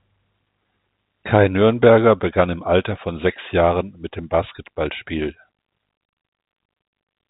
Kai Nürnberger begann im Alter von sechs Jahren mit dem Basketballspiel.